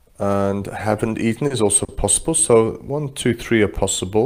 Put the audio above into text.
And haven't eaten is also possible. So one, two, three are possible,